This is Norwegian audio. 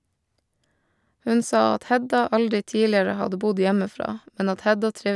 Hun sa at Hedda aldri tidligere hadde bodd hjemmefra, men at Hedda